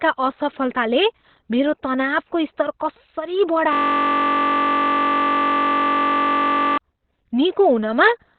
असफलताले मेरो तनावको स्तर कसरी बढाएको निको हुनमा